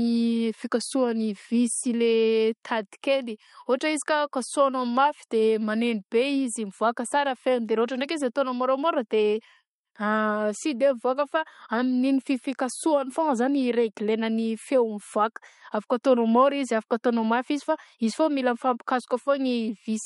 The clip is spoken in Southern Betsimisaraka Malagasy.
ny fikasohagna ny vy sy le tady kely ôhatra izy ka kasôanao mafy de mameno be izy mvaoaka sara ny feogny de ra ôhatra ndraiky izy ataonao môramôra de a sy de mvaoka fa amign'iny fi- fikasoagny foagna zany reglegna ny feogny mvoaka afaka ataonao môra izy afaka ataonao mafy izy fa izy foagna mila mifapikasoka foagna gny visy